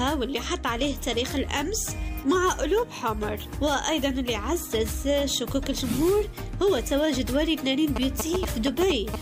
واللي حط عليه تاريخ الأمس مع قلوب حمر وأيضا اللي عزز شكوك الجمهور هو تواجد والد نارين بيوتي في دبي